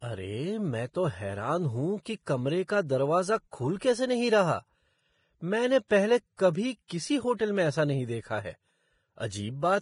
अरे, मैं तो हैरान हूँ कि कमरे का दरवाजा खुल कैसे नहीं रहा! मैंने पहले कभी किसी होटल में ऐसा नहीं देखा है। अजीब बात